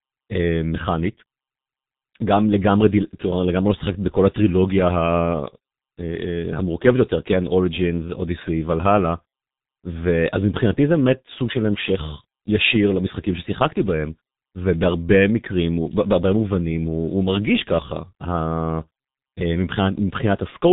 אה, מכנית. גם לגמרי דיל... כלומר לגמרי לא שיחקתי בכל הטרילוגיה ה... אה, המורכבת יותר כן אוריג'ינס אודיסי ולהלה ואז מבחינתי זה באמת סוג של המשך ישיר למשחקים ששיחקתי בהם, ובהרבה מקרים, בהרבה מובנים הוא, הוא מרגיש ככה. ה... אה, מבחינת, מבחינת הסקופ,